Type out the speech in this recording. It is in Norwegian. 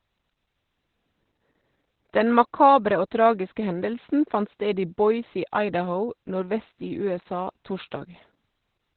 Den makabre og tragiske hendelsen fant sted i Boise i Idaho, nordvest i USA, torsdag.